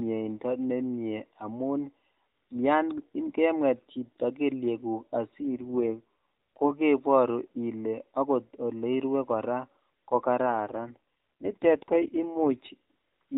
mieindon nemie amun yoon kemwet chito kelyekuk asirwe ko keboru ilee okot elerwe kora ko kararan, nitet ko imuch